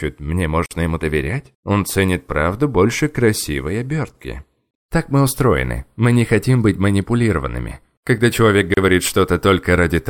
мне можно ему доверять? Он ценит правду больше красивой обертки. Так мы устроены. Мы не хотим быть манипулированными. Когда человек говорит что-то только ради